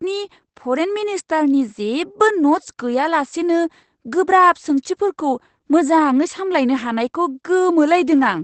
Foreign मिनिस्टारनि जेबो न'ट्स गैयालासेनो गोब्राब सोंथिफोरखौ मोजाङै सामलायनो हानायखौ गोमोलायदों आं!